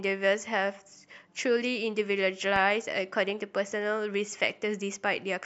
endeavours have truly individualised according to personal risk factors despite their